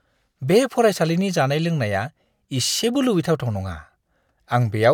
बे फरायसालिनि जानाय-लोंनाया इसेबो लुबैथावथाव नङा; आं बेयाव